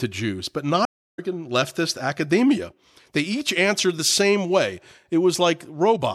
to Jews, but not American leftist academia. They each answered the same way. It was like robots.